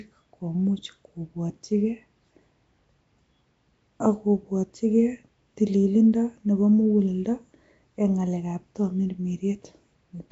komuch kobwotyige ak kobwotyige tilindo nebo muguleldo en ng'alekab tomirmiryet ne